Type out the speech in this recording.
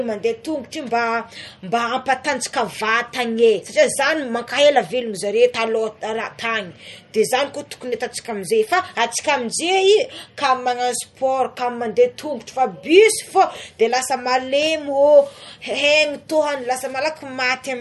mandeha tongotro io mba ampatanjaka vatana é zagny makaela velogna zareo taloha raha tagny de zagny ko tokony atantsika amignize fa isika amignizey kamo magnagno sport kamo mandeha tongotro fa bus fogna de lasa malemy o haigny togno lasa malaky maty